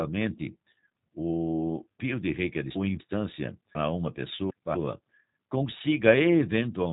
realmente o, o envio de reiki à distância para uma pessoa consiga eventualmente